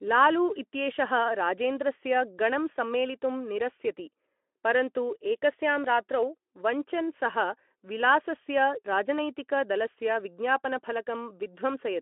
लालू इत्येषः राजेन्द्रस्य गणं सम्मेलितुं निरस्यति, परन्तु एकस्यां रात्रौ वञ्चन् सः विलासस्य राजनैतिक दलस्य विज्ञापनफलकं विध्वंसयति।